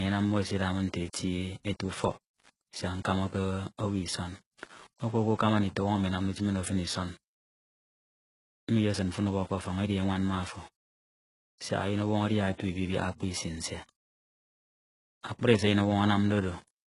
eyenam mmo esida min nte edi ete ufọk siak nkamake owu Isọn. Uka ukakama ndifọñwọñ emi anamde ufim eno fin Isọn, mmo Iyesin fin ubọk k’ọfọñ edi enwan ma ōfo siak eyin owọñ adia otu lbibiak okpo isi nsie. Akpri se eyinọwọñ anade oro,